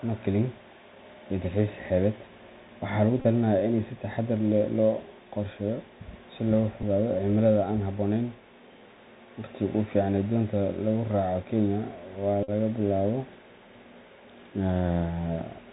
snorkeling, iyo dalxiis xeebeed, waxaa lagu talinayaa in si taxaddar leh loo qorsheeyo si looga fogaado cimilada aan habboonayn. Waqtiga ugu fiican ee doonta lagu raaco Kenya waa laga bilaabo